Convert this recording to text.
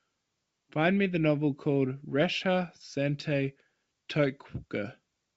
Find me the novel called Ressha Sentai ToQger